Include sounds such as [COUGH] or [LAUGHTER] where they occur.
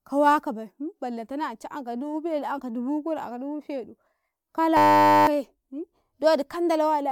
ka wakabai [HESITATION] ballantana ance anka dubu belu, anka dubu unu, anka dubu feɗu, kala kaye [HESITATION] dowodi, kandala walama